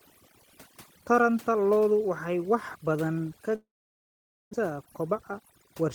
Taranta lo'du waxay wax badan ka geysataa kobaca